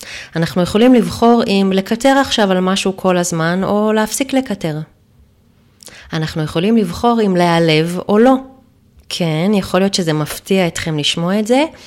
אנחנו יכולים לבחור אם לקטר עכשיו על משהו כל הזמן או להפסיק לקטר. אנחנו יכולים לבחור אם להיעלב או לא. כן, יכול להיות שזה מפתיע אתכם לשמוע את זה,